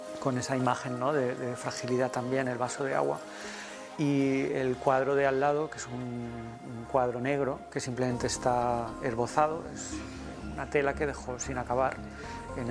con esa imagen de fragilidad también el vaso de agua y el cuadro de al lado, que es un, cuadro negro, que simplemente está herbozado, es una tela que dejó sin acabar en